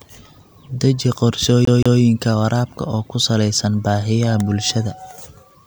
Deji qorshooyinka waraabka oo ku salaysan baahiyaha bulshada.